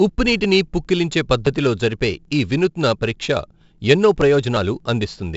ఉప్పునీటిని పుక్కిలించే పద్ధతిలో జరిపే ఈ వినూత్న పరీక్షఎన్నో ప్రయోజనాలు అందిస్తుంది.